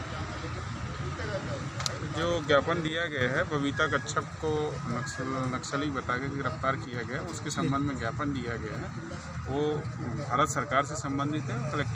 जो ज्ञापन दिया गया है बबीता कच्छप को नक्सल नक्सली बता के गिरफ्तार किया गया उसके संबंध में ज्ञापन दिया गया है वो भारत सरकार से संबंधित है कलेक्टर